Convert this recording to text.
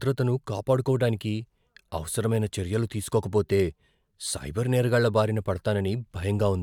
భద్రతను కాపాడుకోవడానికి అవసరమైన చర్యలు తీసుకోకపోతే, సైబర్ నేరగాళ్ల బారిన పడతానని భయంగా